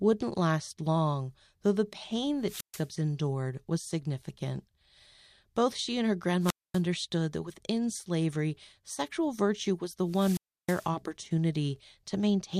wouldn't last long, though the pain endured was significant. Both she and her grandmother understood that within slavery, sexual virtue was the opportunity to maintain